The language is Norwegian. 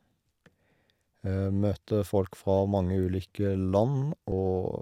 Møter folk fra mange ulike land, og...